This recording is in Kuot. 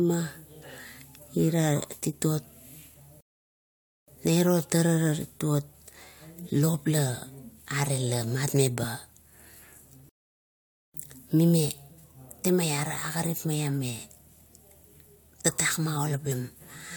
ira titot. La irora itara ra titot lop la are lamat meba mime temaiara agarip aiam me tatak maulalap la